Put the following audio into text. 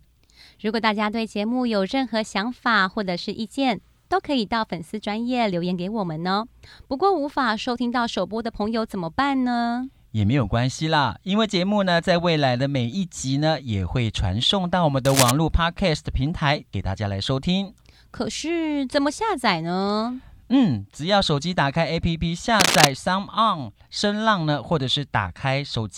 如果大家对节目有任何想法或者是意见，都可以到粉丝专业留言给我们哦。不过无法收听到首播的朋友怎么办呢？也没有关系啦，因为节目呢，在未来的每一集呢，也会传送到我们的网络 Podcast 平台给大家来收听。可是怎么下载呢？嗯，只要手机打开 APP 下载 Some On 声浪呢，或者是打开手